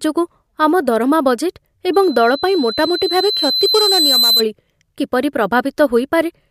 ଯୋଗୁଁ ଆମ ଦରମା ବଜେଟ୍ ଏବଂ ଦଳ ପାଇଁ ମୋଟାମୋଟି ଭାବେ କ୍ଷତିପୂରଣ ନିୟମାବଳୀ କିପରି ପ୍ରଭାବିତ ହୋଇପାରେ,